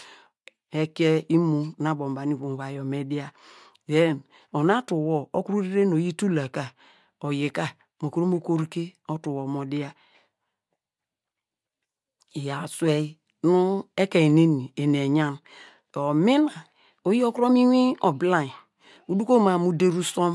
me kie imo nu abo mu banu ivom uvai yor me dia, den ona tu okuru rere oyi tul na ka, oyi ka mu kor ke otu wor mo dia iyor aswei nu ekein neni eni eyan dor mina, uyokuro mu inwin obilainy, uduko mam mu, mu der usom